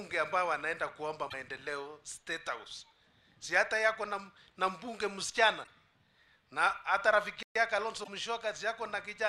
ambao wanaenda kuomba maendeleo State House si hata yako na, na mbunge msichana na hata rafiki yake Alonso mshoka si yako na kijana